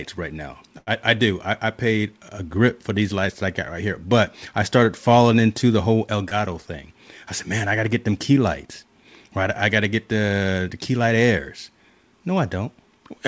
right now. I, I do. I, I, paid a grip for these lights that I got right here, but I started falling into the whole Elgato thing. I said, man, I got to get them key lights, right? I got to get the the key light airs. No, I don't.